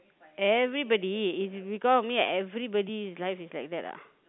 everybody it's because of me everybody's life is like that ah